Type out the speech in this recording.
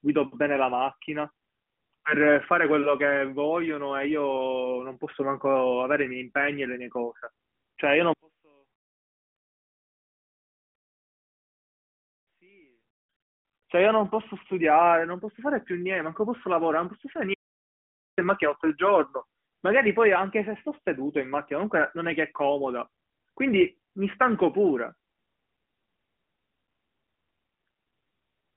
guido bene la macchina per fare quello che vogliono e io non posso manco avere i miei impegni e le mie cose. Cioè, io non posso. Sì, cioè io non posso studiare, non posso fare più niente, manco posso lavorare, non posso fare niente in macchina tutto il giorno. Magari poi anche se sto seduto in macchina, comunque non è che è comoda. Quindi mi stanco pure.